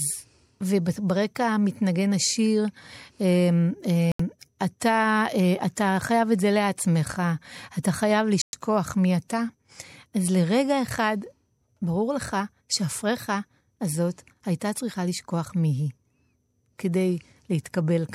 וברקע מתנגן השיר, אה, אה, אתה, אתה חייב את זה לעצמך, אתה חייב לשכוח מי אתה. אז לרגע אחד, ברור לך שהפרחה הזאת הייתה צריכה לשכוח מי היא, כדי להתקבל